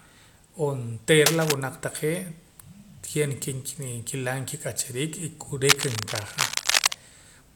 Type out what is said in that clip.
onteera la wunaq taqee' tiene ke nkilam kik'achariik y kurik nkaja